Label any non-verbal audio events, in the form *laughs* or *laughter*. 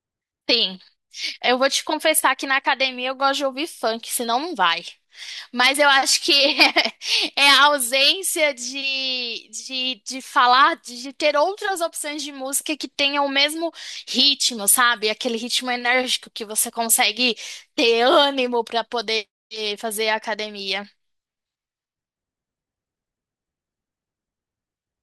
Sim, eu vou te confessar que na academia eu gosto de ouvir funk, senão não vai. Mas eu acho que *laughs* é, a ausência de, de, de falar, de, de ter outras opções de música que tenham o mesmo ritmo, sabe? Aquele ritmo enérgico que você consegue ter ânimo para poder fazer academia.